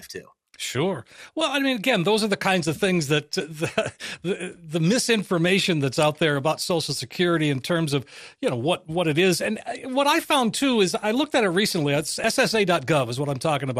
too. Sure. Well, I mean, again, those are the kinds of things that uh, the, the, the, misinformation that's out there about Social Security in terms of you know what what it is, and uh, what I found too is I looked at it recently. It's SSA.gov is what I'm talking